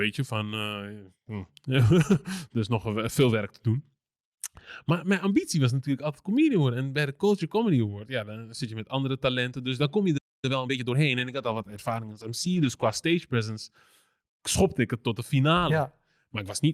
weet je. Van, eh, dus nog veel werk te doen. Maar mijn ambitie was natuurlijk altijd comedian worden. En bij de Culture Comedy Award, ja, dan zit je met andere talenten. Dus dan kom je er wel een beetje doorheen. En ik had al wat ervaring als MC. Dus qua stage presence schopte ik het tot de finale. Maar ik was niet